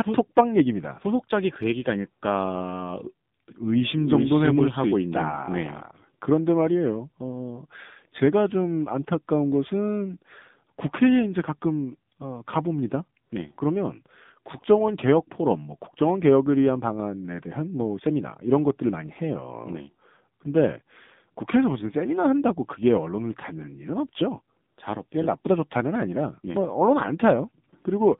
카톡방 얘기입니다. 소속작이 그 얘기가 아닐까 의심 정도는 해볼 수 하고 있다. 있는. 네. 그런데 말이에요. 어, 제가 좀 안타까운 것은 국회에 이제 가끔 어, 가봅니다. 네. 그러면 국정원 개혁 포럼, 뭐 국정원 개혁을 위한 방안에 대한 뭐 세미나 이런 것들을 많이 해요. 네. 근데 국회에서 무슨 세미나 한다고 그게 언론을 타는 일은 없죠. 잘 없죠. 나쁘다 좋다는 아니라 네. 뭐 언론 안 타요. 그리고